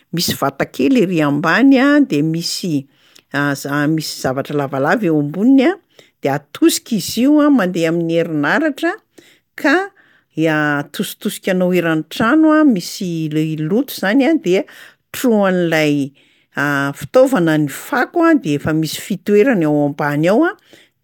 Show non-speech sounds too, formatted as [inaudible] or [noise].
misy vata kely ery ambany a de misy [hesitation] misy zavatra lavalava eo amboniny a, de atosika izy io a, mandeha amin'ny herinaratra ka [hesitation] atositosikanao eran'ny trano a misy le loto zany a de trohan'lay [hesitation] fitaovana ny fako a de efa misy fitoerany ao ambany ao a,